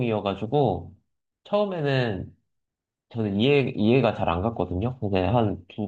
내용이어가지고 처음에는 저는 이해, 이해가 잘 안 갔거든요. 근데 한 두